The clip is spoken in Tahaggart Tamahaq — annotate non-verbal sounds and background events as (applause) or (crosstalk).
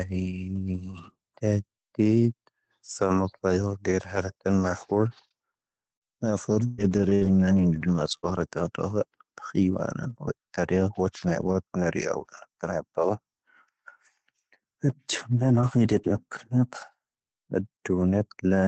(noise) ⵙⴰⵎⵓ ⵢⵓⵇⵏⵏⵉ ⵀⴰⵔⴰⴽⴰⵀ ⵉⵏⵏⴰ ⵎⴰ ⴰⴼⵓⵔ ⵏⴰⴷⴰⵔⵉⵏ (noise) ⵣⴰⵀⴰⵔⴰⵜ ⴰⵍⵍⴰⵀ ⴽⵉⵢⴰⵜ ⵙⵀⵓⵔ ⵉⵏⵏⴰⵍⵉ ⵏⴰⵙ ⴱⴰⵜⵓ ⵓⵀ ⵏⵉⴷⴰⵜⵓ ⵀⴰⵔⴰⵇⴰⵜ ⵢⴰⵙⵉ ⴳⵓⵔⵏⴰ ⵉⵜⵏⵉⴽ ⵎⴰⵙⵙⵉⵏⵉ ⵏⴰⵔⴰⴽ ⴽⴰⴷⵉⵏ ⵀⴰⵜⵜⴰ ⵉⵜⵜⵉⵏ ⵡⴰⵣⴰ ⵏⴰⵇⵏⴰⵇⵢⵉⵜⴰ ⵀⴰⵜⵜⴰ